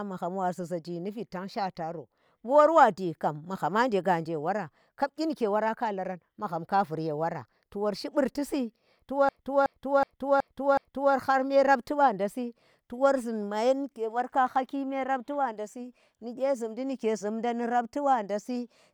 mgahm wa ziza junndi vid tan shwataro bu wor wa ji kan ma ghama nje ghanje wara kap kyi nike wora kalaran magham ka vur ye wora tu worshi burti si tu wor har me rafti wanda si. tu war zhun ma nike war ka haki mbe rafti wanda si ni kye zumndi ndike zumnda ndi rapti wanda si